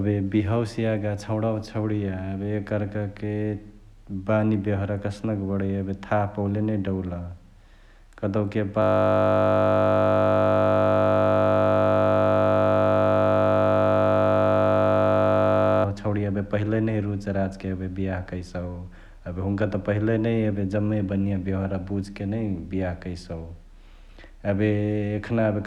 एबे बिहावासे यागा छौँडावा छौंडिया एबे एकअर्काके बानी बेहोरा कसनक बडै यबे थाह पोउले नै डौल कतोउकी एबे छौँडावा छौंडिया एबे पहिले नै रुच राच के एबे बिहाअ करसउ एबे हुन्का त पहिलेनै एबे जम्मे बनिया बेहोरवा भुझके नै बिहाअ कैसउ । एबे एखना एबे